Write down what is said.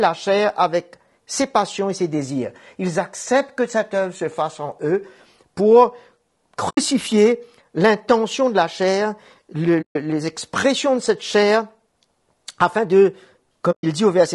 la chair avec ses passions et ses désirs. Ils acceptent que cette œuvre se fasse en eux pour crucifier l'intention de la chair, les expressions de cette chair, afin de, comme il dit au verset